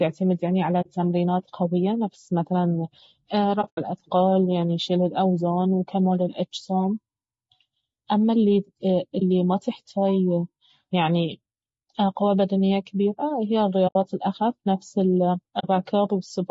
تعتمد يعني على تمرينات قوية نفس مثلا رفع الاثقال يعني شيل الاوزان وكمال الاجسام اما الي ما تحتاي يعني قوة بدنية كبيرة اهي الرياضات الاخف نفس الركض والسباحة